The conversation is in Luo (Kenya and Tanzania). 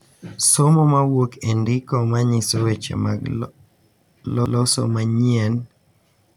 Somo mawuok e ndiko ma nyiso weche mag loso manyien,